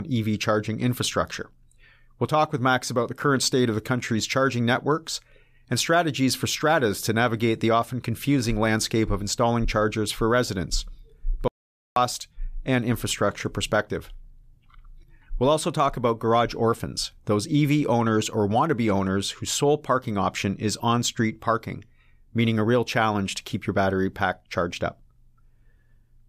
EV charging infrastructure. We'll talk with Max about the current state of the country's charging networks and strategies for stratas to navigate the often confusing landscape of installing chargers for residents, both cost and infrastructure perspective. We'll also talk about garage orphans, those EV owners or wannabe owners whose sole parking option is on street parking, meaning a real challenge to keep your battery pack charged up.